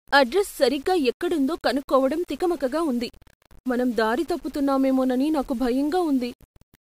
Address సరిగ్గా ఎక్కడుందో కనుక్కోవడం తికమకగా ఉంది. మనం దారి తప్పుతున్నామేమోనని నాకు భయంగా ఉంది.